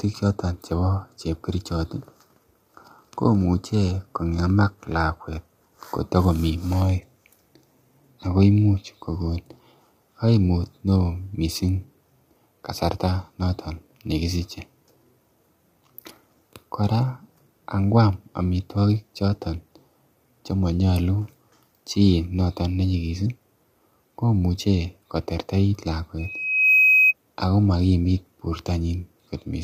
choton chebo chebkerichot ih , komuche kong'emak lakuet kotogomy maoet agoimuch kokon kaimut neo missing kasarta noton nekisiche kora angoam amituakik choton, chemanyalu chi noton ne nyikis komuch koterterit lakuet ih, Ako makimit bortanyin missing.